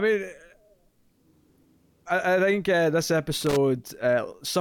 mean, I, I think uh, this episode uh, suffers